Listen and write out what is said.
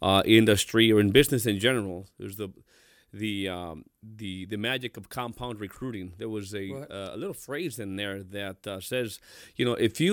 uh, industry or in business in general. There's the the um, the the magic of compound recruiting. There was a, uh, a little phrase in there that uh, says, you know, if